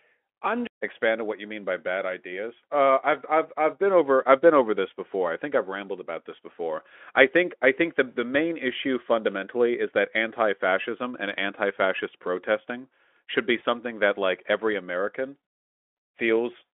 under expand on what you mean by bad ideas uh i've i've i've been over i've been over this before i think i've rambled about this before i think i think the the main issue fundamentally is that anti-fascism and anti-fascist protesting should be something that like every american feels